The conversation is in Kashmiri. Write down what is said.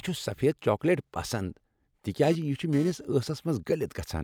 چھ سفید چاکلیٹ پسند تکیاز یہ چھ میٲنس ٲسس منٛز گلِتھ گژھان